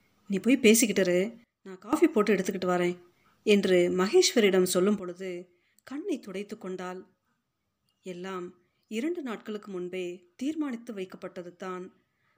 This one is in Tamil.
நீ போய் பேசிக்கிட்டு நான் காஃபி போட்டு எடுத்துக்கிட்டு வரேன் என்று மகேஸ்வரிடம் சொல்லும் பொழுது கண்ணை துடைத்து கொண்டாள் எல்லாம் இரண்டு நாட்களுக்கு முன்பே தீர்மானித்து வைக்கப்பட்டது தான்